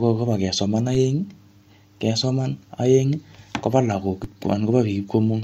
ngokakobo kesoman eng, kesoman aeng, kobo lagok anan kobo biik ipkomungso,